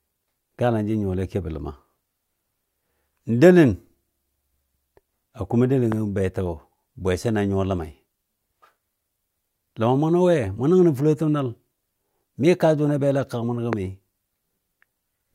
galan jə nyuwa lɛi kebɔ ləma. N delən a kumɔ deləni betɔ bwɛsən a nyuwa ləmai, ləma munɔ we, mɔ nəngə nən fulotəm nəl mi kaa jʊni bele a kəga munɔ gəmɨ,